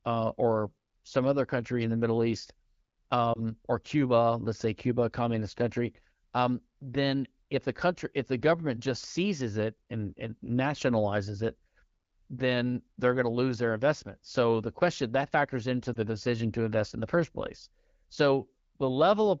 uh, or some other country in the Middle East um, or Cuba, let's say Cuba, communist country, um, then if the country, if the government just seizes it and, and nationalizes it, then they're going to lose their investment. So the question that factors into the decision to invest in the first place. So the level of